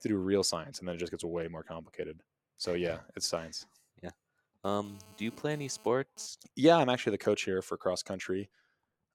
to do real science? And then it just gets way more complicated. So yeah, it's science. Yeah. Um, do you play any sports? Yeah, I'm actually the coach here for cross country.